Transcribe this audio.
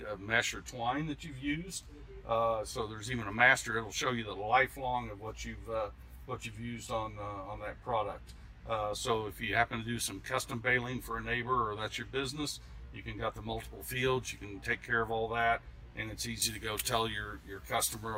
of mesh or twine that you've used. Uh, so there's even a master. It'll show you the lifelong of what you've uh, what you've used on uh, on that product. so if you happen to do some custom baling for a neighbor or that's your business, you can got the multiple fields. You can take care of all that and it's easy to go tell your, your customer,